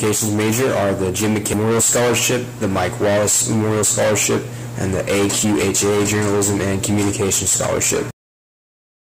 communications major are the Jim McKay Memorial Scholarship, the Mike Wallace Memorial Scholarship, and the AQHA Journalism and Communication Scholarship